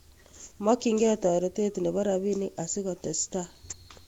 Mokyingee toreteeet nepo rapinik asikotestai